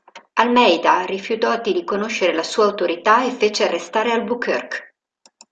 Almeida rifiutò di riconoscere la sua autorità e fece arrestare Albuquerque.